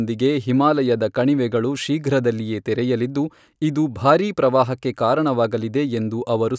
ಹಿಮಾಲಯದ ಕಣಿವೆಗಳು ಶೀಘ್ರದಲ್ಲೇ ತೆರೆಯಲಿದ್ದು, ಇದು ಭಾರೀ ಪ್ರವಾಹಕ್ಕೆ ಕಾರಣವಾಗಲಿದೆ ಎಂದು ಅವರು